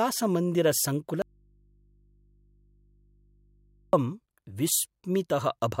प्राचीनकैलासमन्दिरसङ्कुलस्य अहं विस्मितः